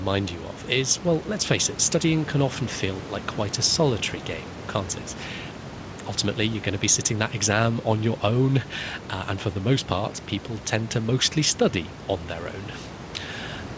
remind you of is well, let's face it, studying can often feel like quite a solitary game, can't it? ultimately you're going to be sitting that exam on your own uh, and for the most part people tend to mostly study on their own